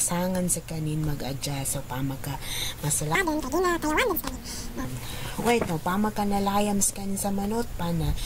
kapasangan sa kanin mag-adjust upama ka masaladan kay gina kayawan dan sa kanin um, wait upama ka nalayam sa kanin sa manot pa na